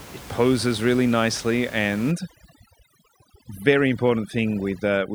it poses really nicely, and very important thing with uh,